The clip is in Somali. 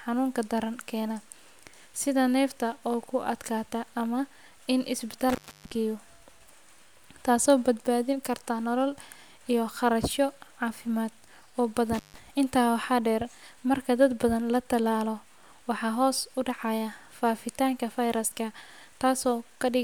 xanuunka daran keena, sida neefta oo ku adkaata ama in isbitaal geeyo, taasoo badbaadin karta nolol iyo kharashyo caafimaad oo badan. Intaa waxaa dheer, marka dad badan la tallaalo, waxaa hoos u dhacaya faafitaanka fayraska, taasoo ka